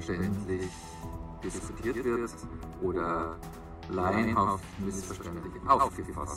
missverständlich diskutiert wird oder laienhaft missverständlich aufgefasst